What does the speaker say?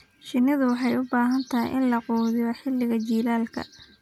Shinnidu waxay u baahan tahay in la quudiyo xilliga jiilaalka.